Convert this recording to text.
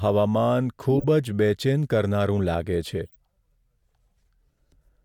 હવામાન ખૂબ જ બેચેન કરનારું લાગે છે.